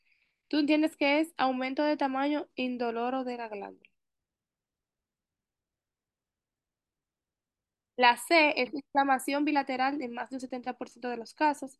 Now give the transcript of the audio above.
¿Tú entiendes que es aumento de tamaño indoloro de la glándula? La C es inflamación bilateral en más de un 70% de los casos